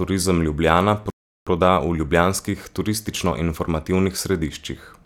Turizem Ljubljana proda v ljubljanskih turističnoinformativnih središčih.